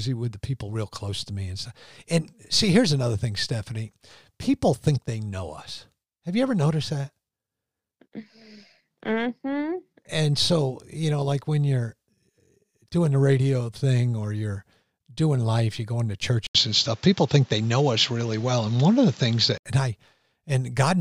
with the people real close to me and stuff. And see, here's another thing, Stephanie. People think they know us. Have you ever noticed that? Mm-hmm. And so, you know, like when you're doing the radio thing or you're doing life, you're going to churches and stuff, people think they know us really well. And one of the things that, and I, and God